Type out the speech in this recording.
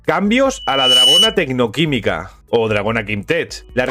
cambios a la dragona tecnoquímica o dragona Kimtech. La